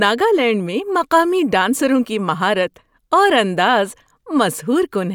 ناگالینڈ میں مقامی ڈانسروں کی مہارت اور انداز مسحور کن